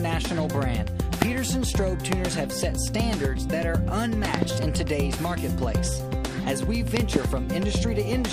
international brand, Peterson strobe tuners have set standards that are unmatched in today's marketplace. As we venture from industry to industry